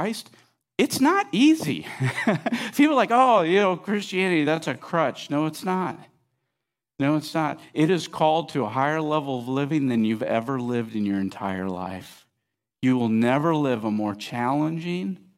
Christ, it's not easy. People are like, oh, you know, Christianity, that's a crutch. No, it's not. No, it's not. It is called to a higher level of living than you've ever lived in your entire life. You will never live a more challenging